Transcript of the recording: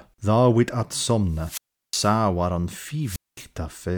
Thou wit at somne, on an fiv nichta